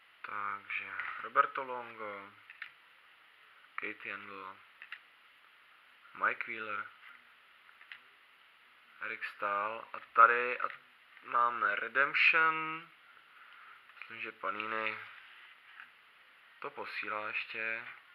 Takže Roberto Longo, Katie Handel, Mike Wheeler, Eric Stahl a tady a máme Redemption, myslím, že Panini to posílá ještě.